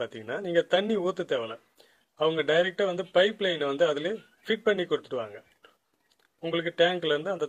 பார்த்தீங்கன்னா நீங்கள் தண்ணி ஊற்ற தேவையில்ல அவங்க டைரெக்டாக வந்து பைப் லைனை வந்து அதில் ஃபிட் பண்ணி கொடுத்துடுவாங்க உங்களுக்கு டேங்க்லேருந்து அந்த